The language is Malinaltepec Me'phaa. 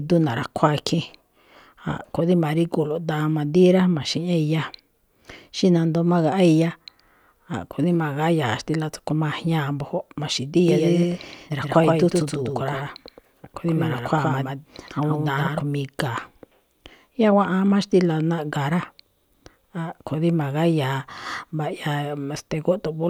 idú na̱ra̱khuáa ikhín, a̱ꞌkho̱ dí ma̱rígulo̱ꞌ daan madíí rá, ma̱xi̱ñá iya. Xí nandoo má ágaꞌá iya, a̱ꞌkhue̱n dí ma̱gáya̱a̱ xtíla̱ tsúꞌkho̱ ma̱jña̱a mbu̱júꞌ, ma̱xi̱díí iya dí ni̱ra̱kháa idú tsu̱du̱u̱ kho̱ rá, a̱ꞌkhue̱ rí ma̱ra̱khuáa̱ má awúun daan rúꞌkho̱ mi̱ga̱a̱. Yáá wáꞌan má xtíla̱ naꞌga̱a̱ rá, a̱ꞌkho̱ dí ma̱gáya̱a mba̱ꞌyáa, ste̱e̱, gúꞌdo̱ꞌ